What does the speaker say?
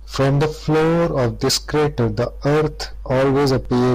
From the floor of this crater the Earth always appears